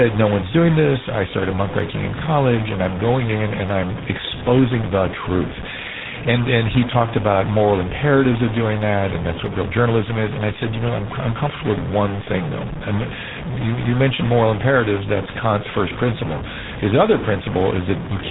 said, No one's doing this. I started muckraking in college and I'm going in and I'm exposing the truth. And, and he talked about moral imperatives of doing that, and that's what real journalism is. And I said, you know, I'm uncomfortable with one thing though. And you, you mentioned moral imperatives, that's Kant's first principle. His other principle is that you